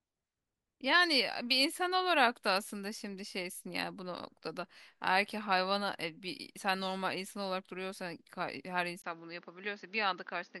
Yani e, bir insan olarak da aslında şimdi şeysin ya bu noktada. Eğer ki hayvana e, bir sen normal insan olarak duruyorsan ka- her insan bunu yapabiliyorsa bir anda karşındaki